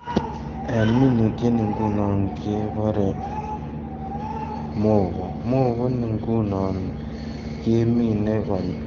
En minutioni ngunon kebore mogo, mogo ni ngunon komine